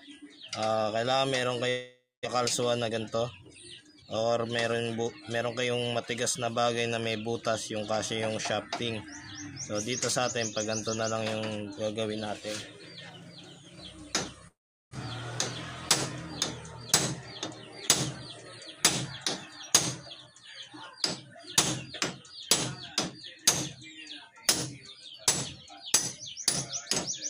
Uh, kailangan meron kakalsuan na ganito or meron, meron kayong matigas na bagay na may butas yung kasi yung shafting. So dito sa atin, pag ganito na lang yung gagawin natin.